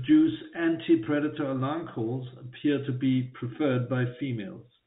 produce anti-predator alarm calls appear to be preferred by females.